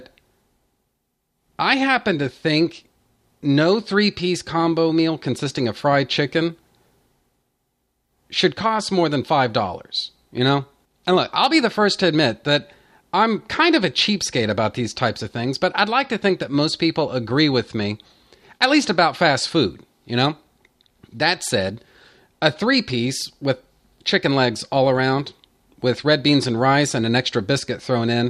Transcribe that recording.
I happen to think no three piece combo meal consisting of fried chicken should cost more than $5, you know? And look, I'll be the first to admit that I'm kind of a cheapskate about these types of things, but I'd like to think that most people agree with me, at least about fast food, you know? That said, a three piece with chicken legs all around, with red beans and rice and an extra biscuit thrown in.